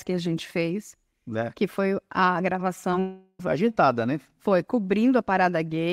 que a gente fez né? Que foi a gravação Foi agitada, né? Foi, cobrindo a parada gay.